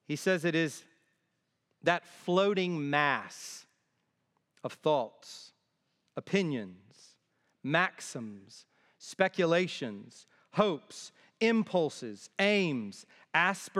He says it is that floating mass of thoughts, opinions, maxims, speculations, hopes, impulses, aims,